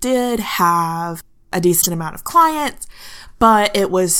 did have a decent amount of clients, but it was